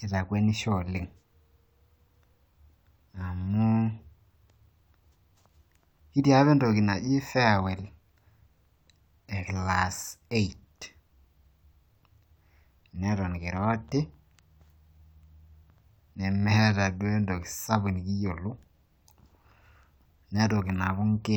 kitakwenisho oleng amu kitii apa entoki naji farewell e class eight. Neton kira oti nemeeta duo entoki sapuk nikiyiolo nitu kinapu